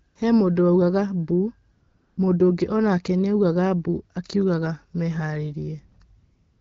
he mũndũwaugaga mbuu. Mũndũũngi onake niaugaga mbuu akiugaga meharĩe.